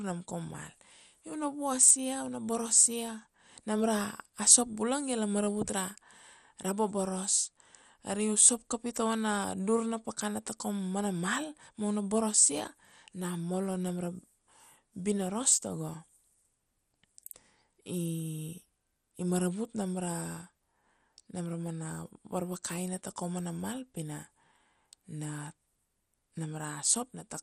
nam kaum mal, io u na vuasia, u na borosia nam ram sop bulang ia la maravut ra, ra boboros, ari u sop kapi tava na dur na pakana ta kaum mana mal ma u na borosia na molo nam ra binoros tago i maravut nam ra, nam ra mana varvakaina ta kaum mana mal pi na, na, nam ra sop na